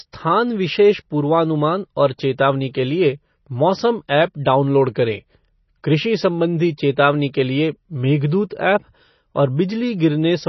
स्थान विशेष पूर्वानुमान और चेतावनी के लिए मौसम ऐप डाउनलोड करें, कृषि संबंधी चेतावनी के लिए मेघदूत ऐप और बिजली गिरने